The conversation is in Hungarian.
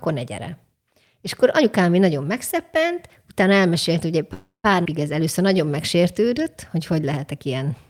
ne gyere. És akkor anyukám mi nagyon megszeppent, utána elmesélt, hogy egy pár napig ez először nagyon megsértődött, hogy hogy lehetek ilyen,